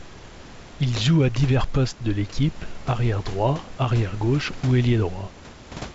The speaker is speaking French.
Il joue à divers postes de l'équipe, arrière droit, arrière gauche ou ailier droit.